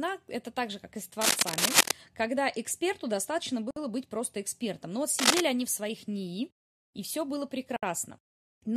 это так же, как и с творцами, когда эксперту достаточно было быть просто экспертом. Но вот сидели они в своих НИИ, и все было прекрасно.